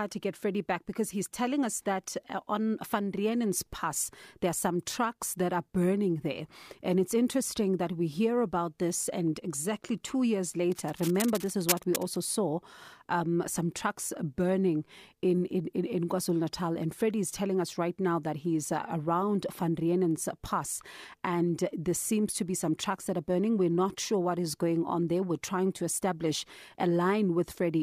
to get Freddie back because he's telling us that uh, on Van Reenen's Pass, there are some trucks that are burning there. And it's interesting that we hear about this, and exactly two years later, remember, this is what we also saw um, some trucks burning in, in, in, in Natal. And Freddie is telling us right now that he is uh, around Van Reenen's Pass. And there seems to be some trucks that are burning. We're not sure what is going on there. We're trying to establish a line with Freddie